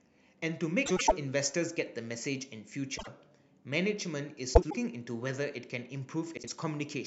and to make sure investors get the message in future management is looking into whether it can improve its communications